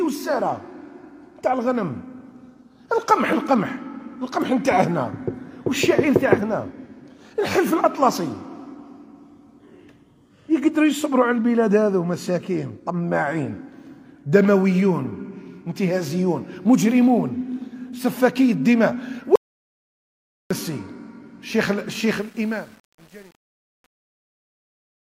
السارة تاع الغنم القمح القمح القمح نتاع هنا والشعير تاع هنا الحلف الاطلسي يقدروا يصبروا على البلاد هذو مساكين طماعين دمويون انتهازيون مجرمون سفاكي الدماء وين تبسي الشيخ الشيخ الامام الجليل وين قبره